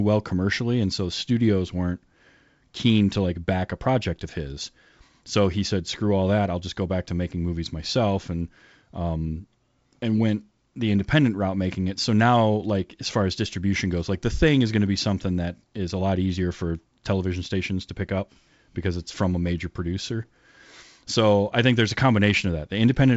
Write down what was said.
well commercially, and so studios weren't keen to like back a project of his. So he said, "Screw all that! I'll just go back to making movies myself," and um, and went the independent route making it. So now, like as far as distribution goes, like the thing is going to be something that is a lot easier for television stations to pick up because it's from a major producer. So I think there's a combination of that. The independent